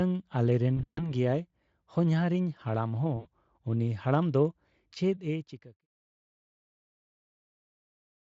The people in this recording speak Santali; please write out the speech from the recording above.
ᱟᱞᱮ ᱨᱮᱱ ᱠᱟᱱ ᱜᱮᱭᱟᱭ ᱦᱚᱧᱦᱟᱨᱤᱧ ᱦᱟᱲᱟᱢᱦᱚᱸ ᱩᱱᱤ ᱦᱟᱲᱟᱢ ᱫᱚ ᱪᱮᱫ ᱮ ᱪᱤᱠᱟᱹ ᱠᱮᱫᱟ ᱞᱟᱛᱟᱨ ᱨᱮ ᱜᱮᱥ ᱮ ᱪᱟᱹᱞᱩ